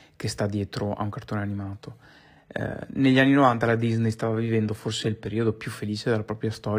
che sta dietro a un cartone animato. Eh, negli anni 90 la Disney stava vivendo forse il periodo più felice della propria storia,